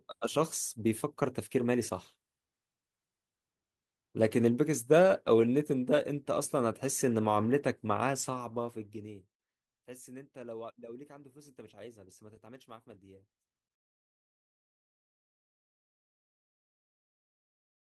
بيبقى شخص بيفكر تفكير مالي صح لكن البيكس ده او النتن ده انت اصلا هتحس ان معاملتك معاه صعبة في الجنيه تحس ان انت لو لو ليك عنده فلوس انت مش عايزها بس ما تتعاملش معاه في ماديات